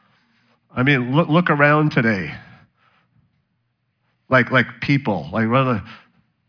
I mean, look, look around today. Like, like people, like